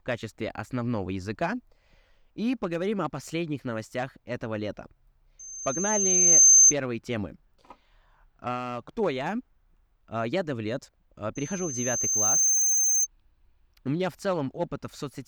качестве основного языка, и поговорим о последних новостях этого лета. Погнали с первой темы. А, кто я? А, я Девлет, а, перехожу в девятый класс, у меня в целом опыта в соцсетях